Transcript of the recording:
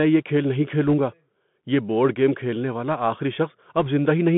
یہ کھیل نہیں کھیلوں گا۔ یہ بورڈ گیم کھیلنے والا آخری شخص اب زندہ ہی نہیں